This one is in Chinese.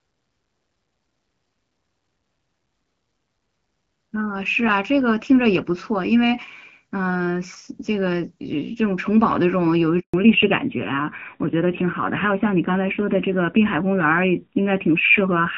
啊，是啊，这个听着也不错，因为，嗯、西这个呃这种城堡的这种有一种历史感觉啊，我觉得挺好的。还有像你刚才说的这个滨海公园儿应该挺适合